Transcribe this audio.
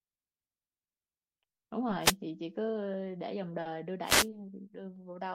đúng rồi thì chị cứ để dòng đời đưa đẩy đưa vô đâu